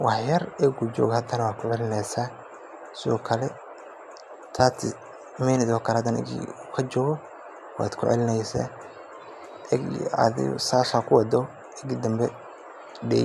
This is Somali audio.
wax yar egu jgoo hada wad kucelineysa sido kale thirty minute ayad kucelineysa marka sidas kuwado marka dambe